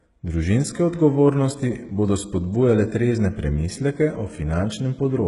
Družinske odgovornosti bodo spodbujale trezne premisleke o finančnem